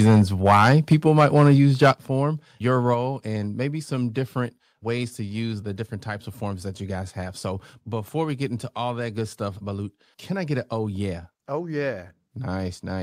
reasons why people might want to use Jotform, your role, and maybe some different ways to use the different types of forms that you guys have. So before we get into all that good stuff, Bulut, can I get an oh yeah? Oh yeah. Nice, nice.